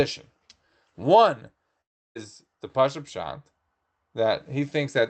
One is the Pashup Shant, that he thinks that